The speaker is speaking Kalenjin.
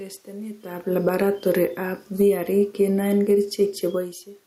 Testeneet ab labaratory ab VRE kenoen kercheek cheboisie